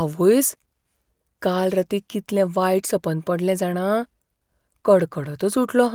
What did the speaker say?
आवयस, काल रातीं कितलें वायट सपन पडलें जाणा, कडकडतच उठलों